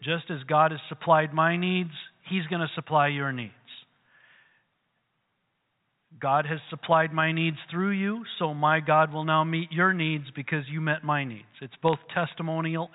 just as God has supplied my needs, he's going to supply your needs. God has supplied my needs through you, so my God will now meet your needs because you met my needs. It's both testimonial